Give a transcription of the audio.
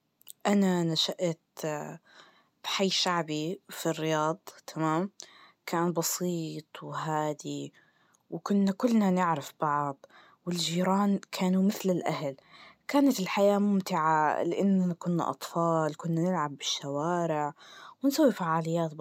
أنا نشأت بحي شعبي في الرياض, تمام؟ كان بسيط وهادي, وكنا كلنا نعرف بعض, والجيران كانوا مثل الأهل, كانت الحياة ممتعة, لأننا كنا أطفال, كنا نلعب بالشوارع, ونسوي فعاليات